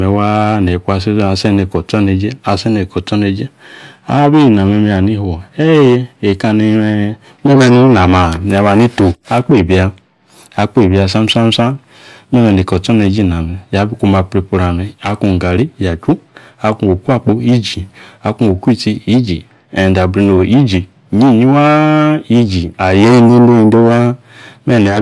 waa neyiku asen aseneka o̱tso̱neje aseneka otsoneje. Aabi name yahani fuo, eeye, ekani me̱e̱, me̱me̱ nung namaa? Namanito, akpeebi ya, akpeebi ya sam sam sam, me̱me̱ neka o̱tso̱neje iname. Yabi kume̱ aprepwa oru me̱. Akung gari ya chu, akung oku akpo yiji, akung oku itsi yiji, ende abrino̱ o yiji, inyiyi waaa yiji aya endendende waa. Me niyi